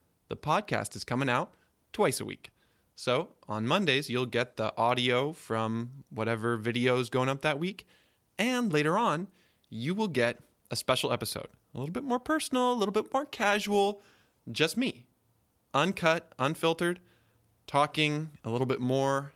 the podcast is coming out twice a week. So on Mondays, you'll get the audio from whatever video is going up that week. And later on, you will get a special episode a little bit more personal, a little bit more casual, just me, uncut, unfiltered, talking a little bit more